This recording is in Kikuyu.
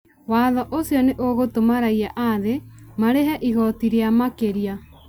Watho ũcio nĩ ũgũtoma raia a thĩ marĩhĩ igoti rĩa makĩria .